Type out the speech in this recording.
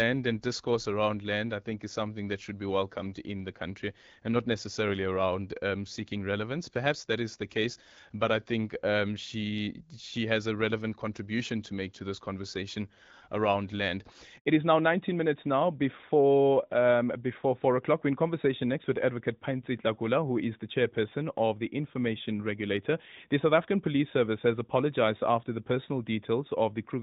land and discourse around land, I think, is something that should be welcomed in the country and not necessarily around um, seeking relevance. Perhaps that is the case, but I think um, she she has a relevant contribution to make to this conversation around land. It is now 19 minutes now before um, before four o'clock. We're in conversation next with Advocate Pansy Tlakula, who is the chairperson of the Information Regulator. The South African Police Service has apologized after the personal details of the